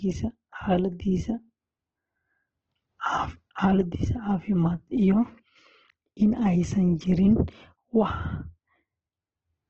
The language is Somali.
xaaladdiisa caafimaad, iyo in aysan jirin wax